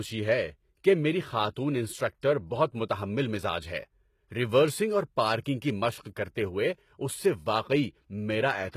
خوشی ہے کہ میری خاتون انسٹرکٹر بہت متحمل مزاج ہے؛ ریورسنگ اور پارکنگ کی مشق کرتے ہوئے اس سے واقعی میرا